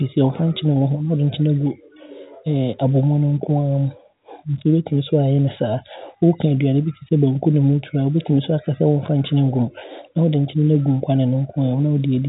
ampesie a bɛmfa nkyene ngu ho na ɔde nkyene aagu abɔmu no nko aa ho, wobɛtumi nso aayɛ no saa. Sɛ wooka aduane bi te sɛ banku ne mootuo nso a wobɛtumi nso aakasɛ womfa nkyene ɛngu mu, na wode nkyene no aakye nkwane no nko aa mu na wode adi